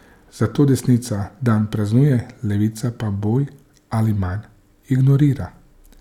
Zato desnica dan praznuje, levica pa bolj ali manj ignorira.